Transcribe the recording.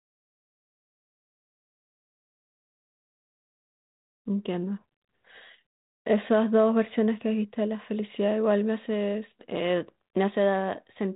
Entiendo. Esas dos versiones que dijiste de la felicidad igual me hace, s- eh, me hace dar